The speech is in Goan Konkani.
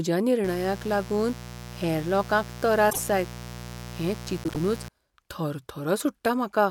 म्हज्या निर्णयाक लागून हेर लोकांक तरास जायत हें चिंतूनच थरथरो सुट्टा म्हाका.